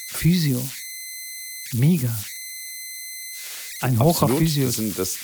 Physio. Mega. Ein Hoch Absolut. auf Physios. Das sind, das,